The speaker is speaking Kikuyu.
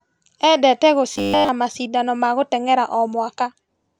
Endete gũcindana macindano ma gũtengera o mwaka.